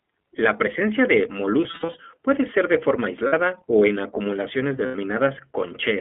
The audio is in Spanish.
La presencia de moluscos puede ser de forma aislada o en acumulaciones denominadas concheros.